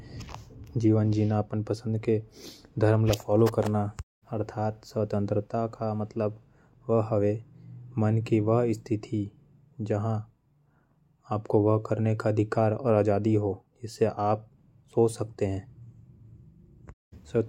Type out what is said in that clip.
जीवन के गुणवत्ता अउ विकास के बढि़या रद्दा विकसित होवत हावयं। वर्तमान म ए मेहनत ले अर्जित आजादी के सेती कई। राष्ट्र प्रगति के अपन